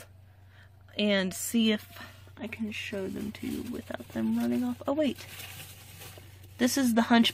and see if I can show them to you without them running off. Oh, wait. This is the hunchback